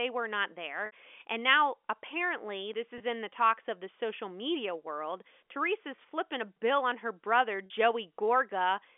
they were not there. And now, apparently, this is in the talks of the social media world. Teresa's flipping a bill on her brother, Joey Gorga,